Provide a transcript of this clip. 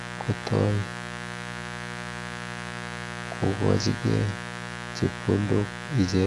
kotaa, kokochige chebkondok